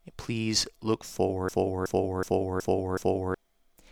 Please look forward